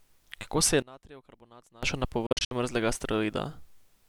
Kako se je natrijev karbonat znašel na površju mrzlega asteroida?